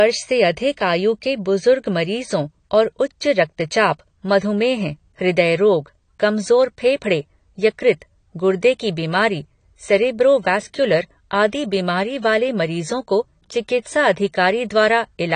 वर्ष से अधिक आयु के बुज़ुर्ग मरीज़ों और उच्च रक्तचाप, मधुमेह, हृदय रोग, कमजोर फेफड़े, यकृत, गुर्दे की बीमारी, सेरेब्रो वास्क्युलर आदि बीमारी वाले मरीज़ों को चिकित्सा अधिकारी द्वारा